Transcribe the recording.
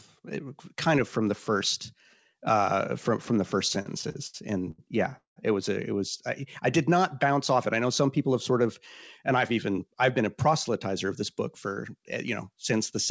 it, kind of from the first uh, from from the first sentences. And yeah, it was a it was I, I, did not bounce off it. I know some people have sort of, and I've even I've been a proselytizer of this book for eh, you know since the